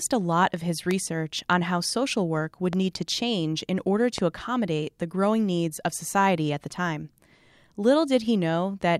a lot of his research on how social work would need to change in order to accommodate the growing needs of society at the time. Little did he know that